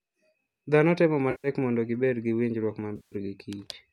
Dhano temo matek mondo gibed gi winjruok maber gi kich.